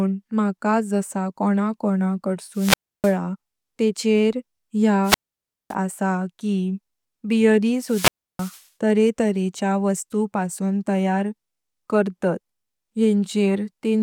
पण माका जसा कोणा कोणा कड्सून तेचेर या असा की बेरी तरे तरेच्या वस्तु पासून तयार करतात जेन्चेर